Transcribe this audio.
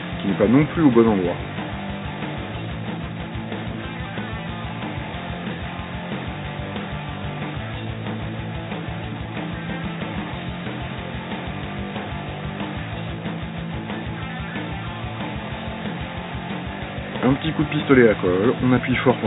qui n'est pas non plus au bon endroit. un petit coup de pistolet à colle, on appuie fort pendant